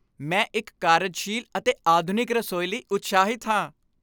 ਮੈਂ ਇੱਕ ਕਾਰਜਸ਼ੀਲ ਅਤੇ ਆਧੁਨਿਕ ਰਸੋਈ ਲਈ ਉਤਸ਼ਾਹਿਤ ਹਾਂ।